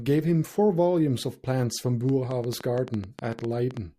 gave him four volumes of plants from Boerhaave's gardens at Leiden.